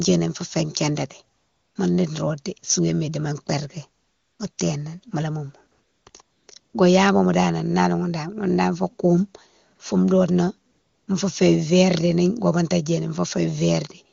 djini fou fé thiandati mouné nro souwéma dimo mperti, mo témi mola moumou. goyabema danan nalé mounne dane, mounne dane fé koume fo dode na fou fé verdi ni go bounta djini fou fé verdi